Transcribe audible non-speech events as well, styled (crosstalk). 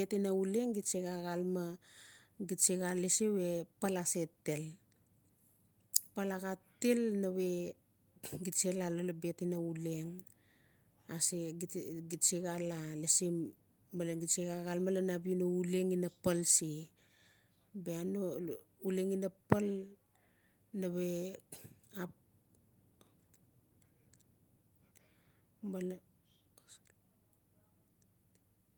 ina uleng. Xeta sexaleme xeta gaa lasi we pal ase til pal axa til nave (noise) xeta sela lolobet ina uleng xeta seal lasi malen xalxalme lalan uleng ina pal se bia no uleng ina pal nave